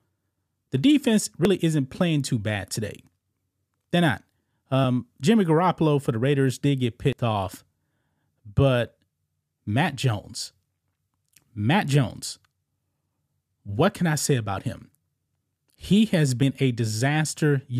the defense really isn't playing too bad today. They're not. Um, Jimmy Garoppolo for the Raiders did get picked off, but Mac Jones, Mac Jones, what can I say about him? He has been a disaster